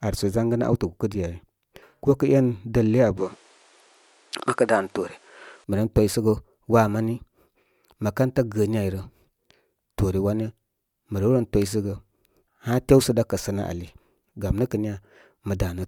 ar sə ʒan gənə’ awtə gokə dì dīy. Ko kə’ e’n dəle abə məkə danə toore, mə ren toysə gə waa mani makauta gəəni áy rə toore wane. Mə rew ren toysə gə ha tew sə da’ kəsərə ali. Gam nə’ kə́ niya mə danə